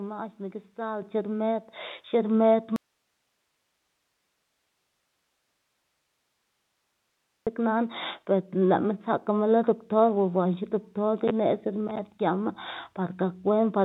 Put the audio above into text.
axta nike sdzalc̲h̲e rmed xirmed dzeknana be lëꞌma tsakama lo doktor o wanxe doktorga ineꞌdz rmed giama par gak wen par